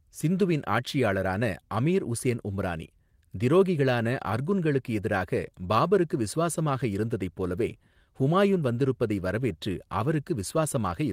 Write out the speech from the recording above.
சிந்துவின் ஆட்சியாளரான அமீர் உசேன் உம்ரானி, திரோகிகளானஅர்குன்களுக்கு எதிராக பாபருக்கு விசுவாசமாக இருந்ததைப் போலவே, ஹுமாயுன் வந்திருப்பதை வரவேற்று அவருக்கு விசுவாசமாக